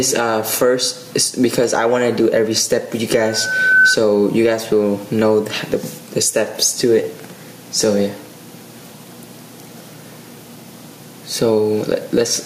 this uh, first is because I want to do every step with you guys so you guys will know the, the steps to it so yeah so let, let's